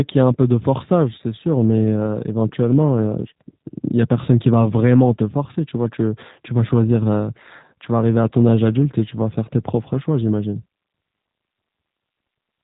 qu'il y a un peu de forçage, c'est sûr, mais euh, éventuellement, euh, il n'y a personne qui va vraiment te forcer, tu vois. Tu, tu vas choisir, euh, tu vas arriver à ton âge adulte et tu vas faire tes propres choix, j'imagine.